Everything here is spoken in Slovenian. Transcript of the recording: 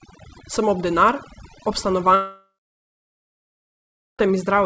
Sem ob denar, ob stanovanja, mi zdravje.